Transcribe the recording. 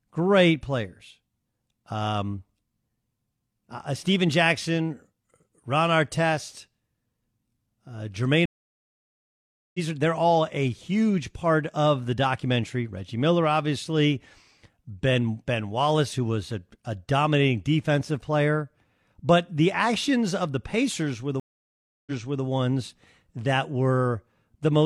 Great players. Um, uh, uh, Stephen Jackson, Ron Artest, uh, Jermaine these are they're all a huge part of the documentary. Reggie Miller, obviously, Ben Ben Wallace, who was a, a dominating defensive player. But the actions of the Pacers were the ones that were the most